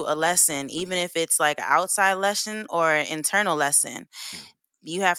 a lesson, even if it's like an outside lesson or an internal lesson. Mm. You have